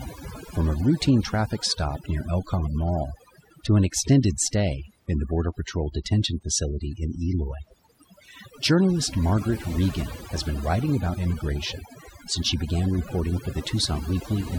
from a routine traffic stop near El Con Mall to an extended stay in the Border Patrol detention facility in Eloy. Journalist Margaret Regan has been writing about immigration since she began reporting for the Tucson Weekly in